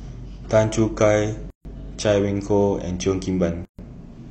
Tan Choo Kai Chay Weng Yew and Cheo Kim Ban